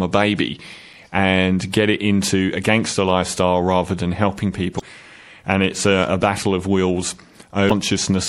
a baby, and get it into a gangster lifestyle rather than helping people. And it's a, a battle of wills over consciousness